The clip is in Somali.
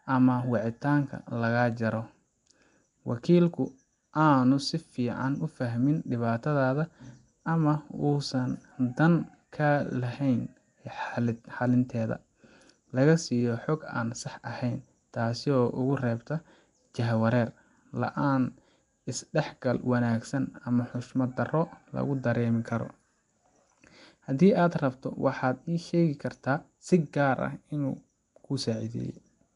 ama wicitaanka lagaa jaro. Wakiilku aanu si fiican u fahmin dhibaatadaada, ama uusan dan ka lahayn xalinteeda. Lagaa siiyo xog aan sax ahayn, taasoo kugu reebta jahawareer. La’aan isdhexgal wanaagsan ama xushmad darro lagu dareemo hadalka. Haddii aad rabto, waxaad ii sheegi kartaa si gaar ah inuu kuu sacideye.